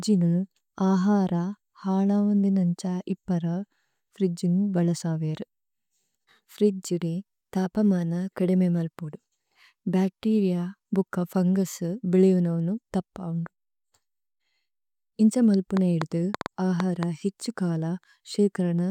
ഫ്രിദ്ഗിനു ആഹാര ഹാല വന്ദിന് അന്ഛ ഇപ്പര ഫ്രിദ്ഗിനു വല്ലസവേഇരു। ഫ്രിദ്ഗിനു താപമാന കദേമേ മല്പുദു। ഭക്തീരിഅ, ബുക്ക, ഫുന്ഗുസു, ബിലേവിനൌനു തപവനു। ഇന്ഛ മല്പുന ഇദു ആഹാര ഹേഛു കാല ശേകരന